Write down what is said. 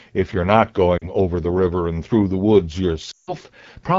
if you're not going over the river and through the woods yourself,